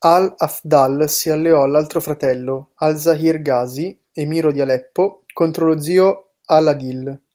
Al-Afdal si alleò all'altro fratello, al-Zahir Ghazi, emiro di Aleppo, contro lo zio Al-'Adil.